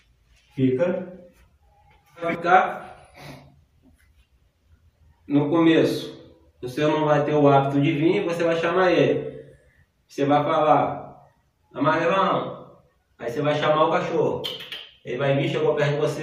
Fica. Vai ficar no começo. Você não vai ter o hábito de vir, você vai chamar ele. Você vai falar, amarelão. Aí você vai chamar o cachorro. Ele vai vir, chegou perto de